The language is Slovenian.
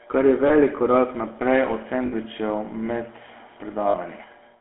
Kar je velik korak naprej od sendvičev med predavanji.